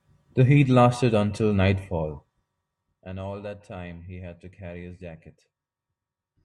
The heat lasted until nightfall, and all that time he had to carry his jacket.